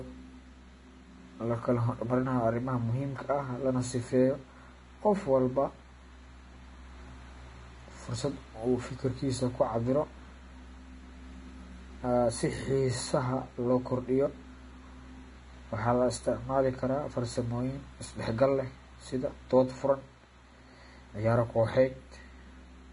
la kala hormarinayo arrimaha muhiimka ah, lana siiyo qof walba fursad uu fikraddiisa ku cabbiro. Si xiisaha loo kordhiyo, waxaa la isticmaali karaa farsamooyin is dhexgal leh sida dood furan, ciyaaro kooxeed,